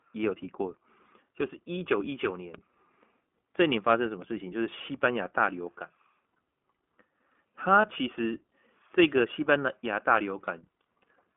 也有提过，就是一九一九年这年发生什么事情？就是西班牙大流感，它其实。这个西班牙大流感